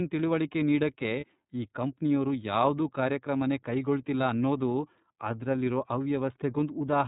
ತಿಳಿವಳಿಕೆ ನೀಡಕ್ಕೆ ಈ ಕಂಪ್ನಿಯೋರು ಯಾವ್ದೂ ಕಾರ್ಯಕ್ರಮನೇ ಕೈಗೊಳ್ತಿಲ್ಲ ಅನ್ನೋದು ಅದ್ರಲ್ಲಿರೋ ಅವ್ಯವಸ್ಥೆಗೊಂದ್